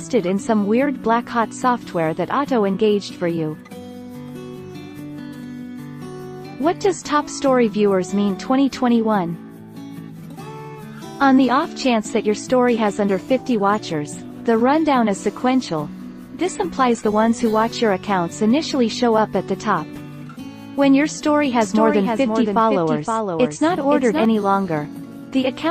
in some weird black hat software that auto engaged for you. What does top story viewers mean 2021? On the off chance that your story has under 50 watchers, the rundown is sequential. This implies the ones who watch your accounts initially show up at the top. When your story has more than 50 followers, it's not ordered any longer. The accounts